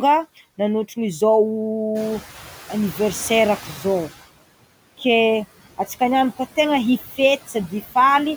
nonotrony izao aniverserako zao ke atsika niany koa tegna hifety sady hifaly